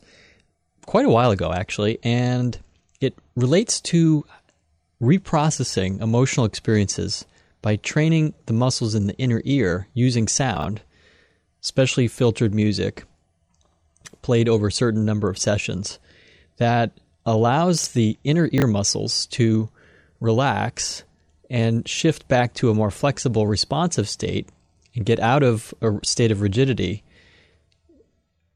quite a while ago, actually, and it relates to reprocessing emotional experiences by training the muscles in the inner ear using sound, especially filtered music played over a certain number of sessions that allows the inner ear muscles to relax and shift back to a more flexible responsive state and get out of a state of rigidity